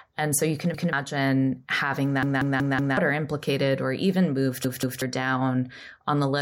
And so you can imagine having that be wiped out or implicated or even moved farther down on the